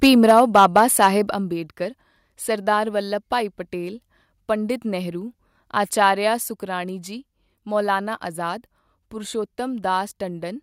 Bhimrao Baba Saheb Ambedkar, Sardar Vallabh Bhai Patel, Pandit Nehru, Acharya Sukrani ji, Maulana Azad, Purushottam Das Tandon,